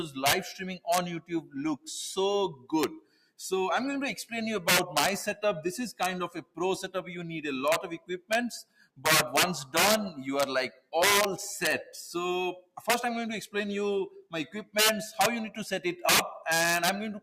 live streaming on YouTube look so good. So I'm going to explain you about my setup. This is kind of a pro setup. You need a lot of equipments, but once done, you are like all set. So first I'm going to explain you my equipments, how you need to set it up, and I'm going to